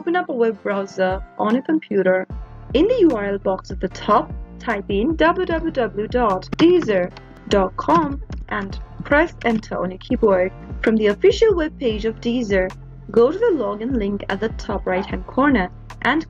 open up a web browser on a computer. In the URL box at the top, type in www.deezer.com deezer.com and press enter on your keyboard. From the official webpage of Deezer, go to the login link at the top right hand corner and